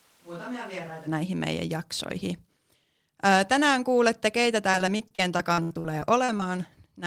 muutamia vieraita näihin meidän jaksoihin. Tänään kuulette, keitä täällä mikkien takana tulee olemaan nämä